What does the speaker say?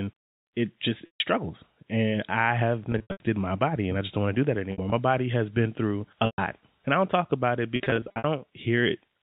it just, struggles. And I have neglected my body and I just don't want to do that anymore. My body has been through a lot and I don't talk about it because I don't hear it